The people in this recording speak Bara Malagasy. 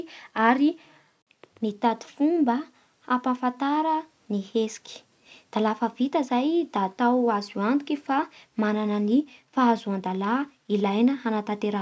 ary mitady fomba hapahafantara ny hetsiky? Da lafa vita zay da atao azo antoky fa mananan'ny fahazoan-dalà ilaina